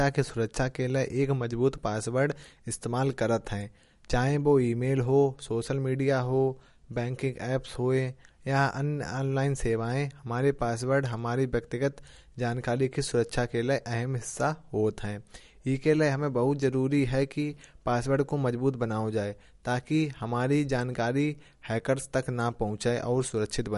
की सुरक्षा के लिए एक मजबूत पासवर्ड इस्तेमाल करत हैं। चाहें वो ईमेल हो, सोशल मीडिया हो, बैंकिंग ऐप्स हो या अन्य ऑनलाइन सेवाएं। हमारे पासवर्ड हमारे व्यक्तिगत जानकारी की सुरक्षा के लिए अहम सा होता है। हमें बहुत जरूरी है कि पासवर्ड को मजबूत बनाओ जाए। ताकि हमारी जानकारी हैकर्स तक ना पहुंचे और सुरक्षित